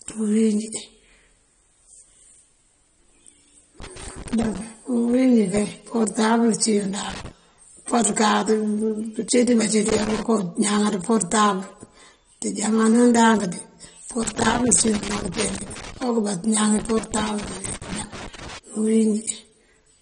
ţí uwín njí. Yank daŋ ţí uwín njí kay iportabël cí yuŋ ndank upaţ káaţ pëcí ţí bací ţí abako naŋar portable. Ţí jamano ndank dí iportabël cí yuŋ ná ngëtele fok bañaŋan iportabël baleempëna ţí uwínjí.